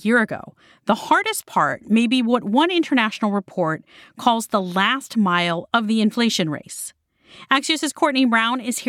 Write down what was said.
year ago, the hardest part may be what one international report calls the last mile of the inflation race. Axios' Courtenay Brown is here